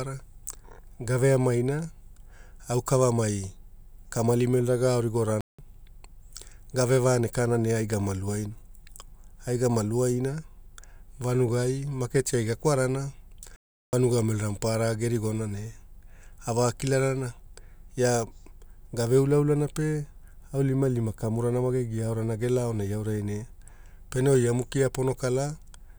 wara gaveamaina au kavamai kamali melora gaorigorana gave va aneka ne a gama luaaina. Ai gama lua aina vaniegai maketi ai gakwrana vanuga melora gerigona ne avakilarana ia gaveulaulana pe aurilimalima kakamurana mo geiaorana gelaonai auraine pene emu kia pono kala